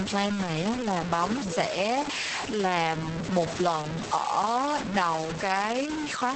plan này á, là bóng ừ. sẽ làm một lần ở đầu cái khóa